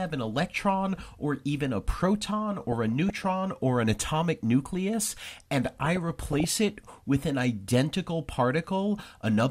an electron, or even a proton, or a neutron, or an atomic nucleus, and I replace it with an identical particle, another